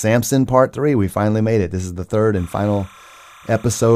Samson Part 3. We finally made it. This is the third and final episode